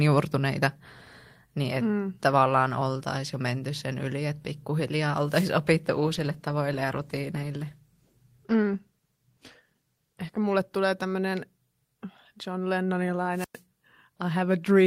juurtuneita. Niin, että mm. tavallaan oltaisiin jo menty sen yli, että pikkuhiljaa oltaisiin opittu uusille tavoille ja rutiineille. Mm. Ehkä mulle tulee tämmöinen John Lennonilainen I have a dream,